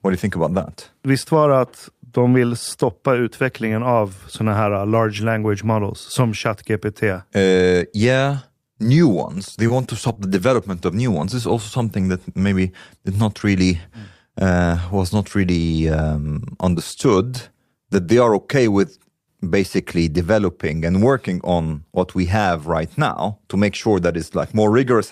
what do you think about that? Visst var det att de vill stoppa utvecklingen av sådana här uh, large language models som ChatGPT? Uh, yeah. new ones. They want to stop the development of new ones. This is also something that maybe did not really uh, was not really um, understood that they are okay with basically developing and working on what we have right now to make sure that it's like more rigorous